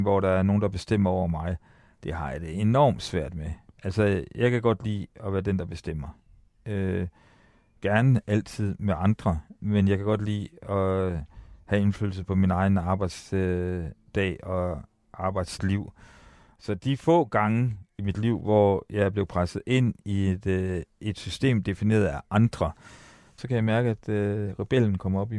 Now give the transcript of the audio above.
hvor der er nogen, der bestemmer over mig, det har jeg det enormt svært med. Altså, jeg kan godt lide at være den, der bestemmer. Øh, gerne altid med andre, men jeg kan godt lide at have indflydelse på min egen arbejdsdag og arbejdsliv. Så de få gange i mit liv, hvor jeg blev presset ind i et, øh, et system defineret af andre, så kan jeg mærke, at øh, rebellen kommer op i